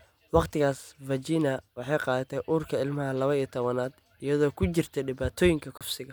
"Waqtigiias, Virginia waxay qaadatay uurka ilmaha lawa iyo towanaad iyadoo ku jirta dhibaatooyinka kufsiga."